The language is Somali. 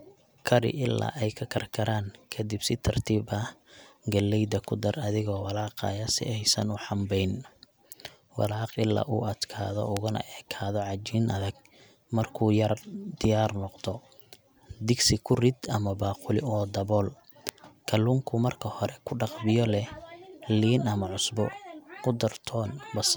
kari ilaa ay karkaraan. Kadib, si tartiib ah galleyda ku dar adigoo walaaqaya si aysan u xumbayn. Walaaq ilaa uu adkaado uguna ekaado cajiin adag. Markuu yar diyaar noqdo, digsi ku rid ama baaquli oo dabool. Kalluunku, marka hore ku dhaq biyo leh liin ama cusbo. Ku dar toon,